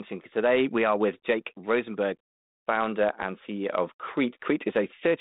Today we are with Jake Rosenberg, founder and CEO of Krete. Krete is a 30